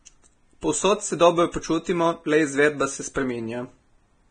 Povsod se dobro počutimo, le izvedba se spreminja.